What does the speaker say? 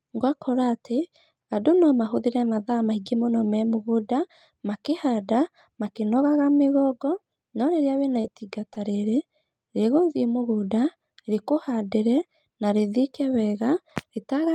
ũgakora atĩ andũ no mahũthĩre mathaa maingĩ mũno memũgũnda makĩhanda, makĩnogaga mĩgongo, no rĩrĩa wĩna itinga ta rĩrĩ, rĩguthiĩ mũgũnda rĩkũhandĩre, na rĩthike wega,